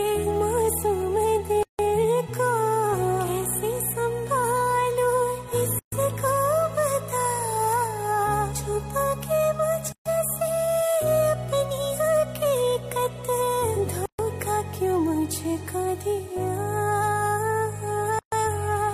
मासूम दिल को कैसे संभालो इसको बता छुपा के मुझसे अपनी हकीकत धोखा क्यों मुझको दिया